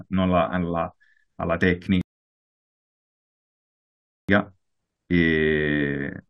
non alla alla- alla tecnica. E